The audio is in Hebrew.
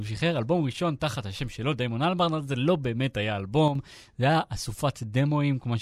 שחרר אלבום ראשון תחת השם שלו, דיימון אלברנד, זה לא באמת היה אלבום, זה היה אסופת דמוים כמו